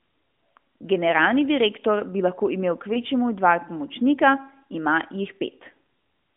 Generalni direktor bi lahko imel kvečjemu dva pomočnika, ima jih pet.